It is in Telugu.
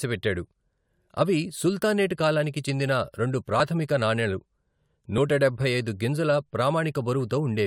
ప్రవేశపెట్టాడు. అవి సుల్తనేట్ కాలానికి చెందిన రెండు ప్రాథమిక నాణేలు, నూట డబ్బై ఐదు గింజల ప్రామాణిక బరువుతో ఉండేవి.